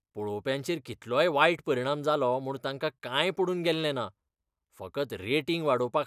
पळोवप्यांचेर कितलोय वायट परिणाम जालो म्हूण तांकां कांय पडून गेल्लें ना. फकत रेटिंग वाडोवपाखातीर